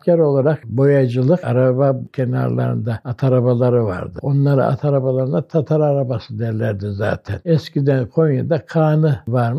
olarak boyacılık, araba kenarlarında at arabaları vardı. Onlara at arabalarına Tatar arabası derlerdi vardı zaten. Eskiden Konya'da kanı varmış.